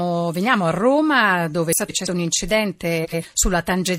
veniamo a Roma dove c'è stato un incidente sulla